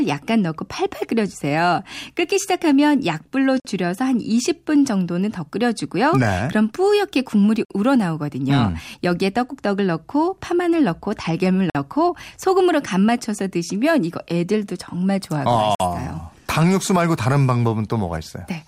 약간 넣고 팔팔 끓여주세요. 끓기 시작하면 약불로 줄여서 한 20분 정도는 더 끓여주고요. 네. 그럼 뿌옇게 국물이 우러나오거든요. 음. 여기에 떡국떡을 넣고 파마늘 넣고 달걀물 넣고 소금으로 간 맞춰서 드시면 이거 애들도 정말 좋아하고 어. 맛있어요. 강육수 말고 다른 방법은 또 뭐가 있어요? 네,